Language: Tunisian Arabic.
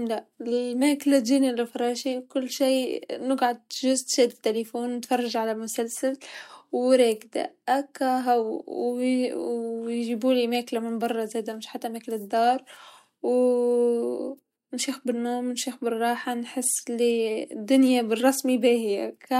جملا، الماكله تجيني لفراشي و كلشي، نقعد برك شاده التيليفون نتفرج على مسلسل و راقده، أكا و يجيبولي الماكله من برا زادا مشي حتى ماكلة الدار و نشيخ بالنوم مشيخ بالراحه، نحس بالرسمي الدنيا باهيا